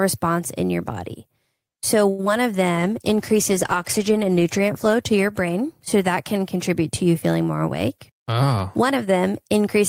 response in your body. So, one of them increases oxygen and nutrient flow to your brain. So, that can contribute to you feeling more awake. Oh. One of them increases